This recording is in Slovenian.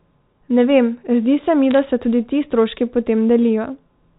Ne vem, zdi se mi, da se tudi ti stroški potem delijo.